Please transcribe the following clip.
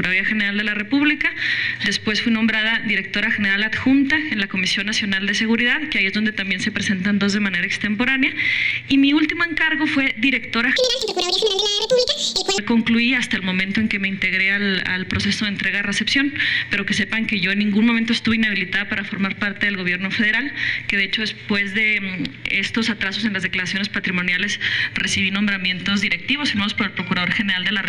Procuraduría General de la República. Después fui nombrada directora general adjunta en la Comisión Nacional de Seguridad, que ahí es donde también se presentan dos de manera extemporánea. Y mi último encargo fue directora general en Procuraduría General de la República, el cual concluí hasta el momento en que me integré al, proceso de entrega-recepción, pero que sepan que yo en ningún momento estuve inhabilitada para formar parte del gobierno federal, que de hecho después de mm, estos atrasos en las declaraciones patrimoniales recibí nombramientos directivos firmados por el Procurador General de la